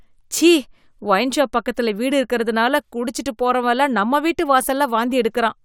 சீ! Wine shop பக்கத்துல வீடு இருக்கிறதுனால குடிச்சிட்டு போறவன் எல்லாம் நம்ம வீட்டு வாசல்ல வாந்தி எடுக்குறான்